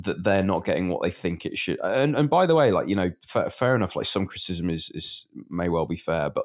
that they're not getting what they think it should? And, and by the way, like, you know, fair, fair enough, like some criticism is, is may well be fair, but